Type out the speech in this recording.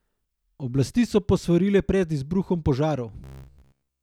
Oblasti so posvarile pred izbruhom požarov.